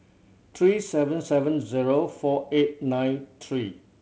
three seven seven zero four eight nine three